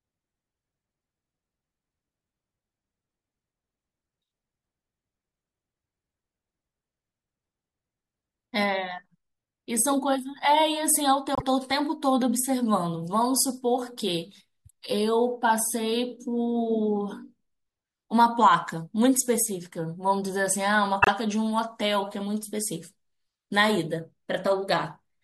É, e são coisas. É, e assim, eu estou o tempo todo observando. Vamos supor que eu passei por uma placa muito específica. Vamos dizer assim, ah, uma placa de um hotel que é muito específico. Na ida, para tal lugar.